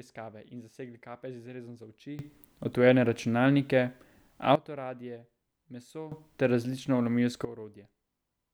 preiskave in zasegli kape z izrezom za oči, odtujene računalnike, avtoradie, meso ter različno vlomilsko orodje.